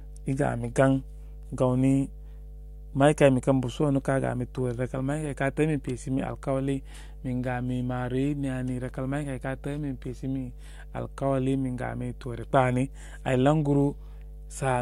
i gami gan gawni, may kay, mikən bəsu wanu ká gami toore, rəkal may kay ká təə ən min pesimi alkawali min gami maroroi, ni ani. Rəkal maykay ká təə ən mi pesimi alkalwali min gami toore kpá ani. Ay laŋguru sa'a